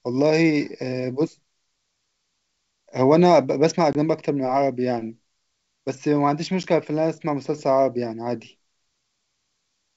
والله آه، بص هو انا ب- بسمع اجنبي اكتر من عربي يعني بس ما عنديش مشكله في ان انا اسمع مسلسل عربي يعني عادي